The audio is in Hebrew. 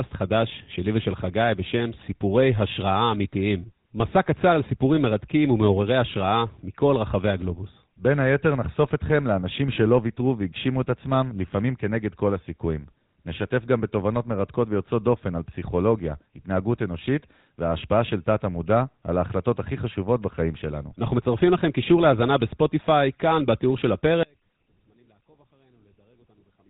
חדש שלי ושל חגי בשם סיפורי השראה אמיתיים. מסע קצר לסיפורים מרתקים ומעוררי השראה מכל רחבי הגלובוס. בין היתר נחשוף אתכם לאנשים שלא ויתרו והגשימו את עצמם, לפעמים כנגד כל הסיכויים. נשתף גם בתובנות מרתקות ויוצאות דופן על פסיכולוגיה, התנהגות אנושית וההשפעה של תת עמודע על ההחלטות הכי חשובות בחיים שלנו. אנחנו מצרפים לכם קישור להאזנה בספוטיפיי, כאן בתיאור של הפרק. בחמישה